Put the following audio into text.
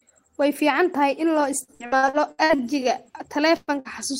Way fiicantahay in loo isticmaalo arjiga taleefanka xusuusta.